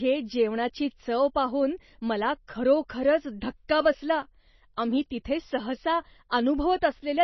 जेवणाची चव पाहून मला खरोखरच धक्का बसला. आम्ही तिथे सहसा अनुभवत असलेल्या